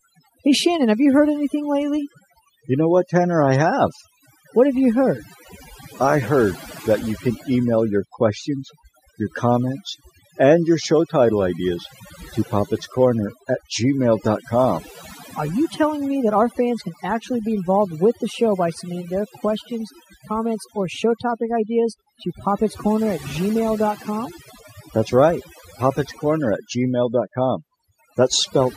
Hey, Shannon, have you heard anything lately? You know what, Tanner? I have. What have you heard? I heard that you can email your questions, your comments, and your show title ideas to poppittscorner at gmail.com. Are you telling me that our fans can actually be involved with the show by submitting their questions, comments, or show topic ideas to poppittscorner at gmail.com? That's right. Poppittscorner at gmail.com. That's spelled